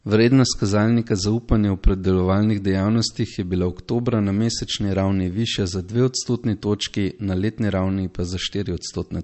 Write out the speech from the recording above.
Vrednost kazalnika zaupanja v predelovalnih dejavnostih je bila oktobra na mesečni ravni višja za dve odstotni točki, na letni ravni pa za štiri odstotne